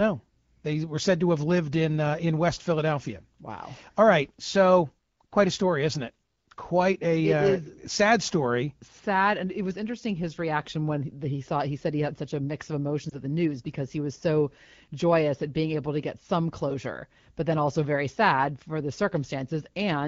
know. They were said to have lived in uh, in West Philadelphia. Wow. All right, so quite a story, isn't it? Quite a uh, sad story. Sad, and it was interesting his reaction when he saw. It. He said he had such a mix of emotions at the news because he was so joyous at being able to get some closure, but then also very sad for the circumstances. And